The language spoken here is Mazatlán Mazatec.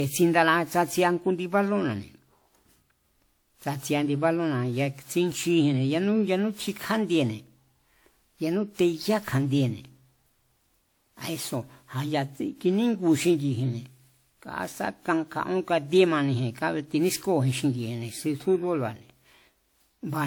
te̱ tsindana, tsatsiea ngu indi bálónna̱ne̱, tsatsiea indi bálonna̱, ya̱ tsijnchijin yanú tjin kjándiene̱ yanú teya kja̱ndiene̱, a̱ eso a̱ya̱ tiníjnguji̱n xingiji̱nne̱, sá kan, kaón, katíe maniji̱n tinískóo̱ji̱n xingi̱ji̱n xi fút bóo̱lba̱ne̱, ba